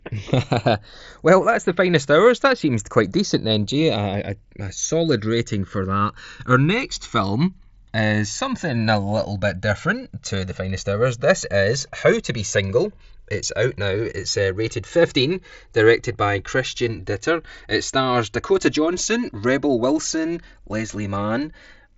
So. well, that's the finest hours. That seems quite decent then, Jay. A, a, a solid rating for that. Our next film is something a little bit different to the finest hours. This is How to Be Single. It's out now. It's uh, rated 15, directed by Christian Ditter. It stars Dakota Johnson, Rebel Wilson, Leslie Mann,